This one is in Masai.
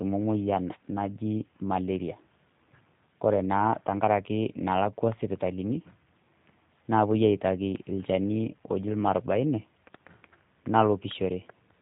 moian naji malaria, kore naa nkaraki nalakwa sipitalini, naapuoi aitaki olchani oji Olmwarubaine, nalopishore,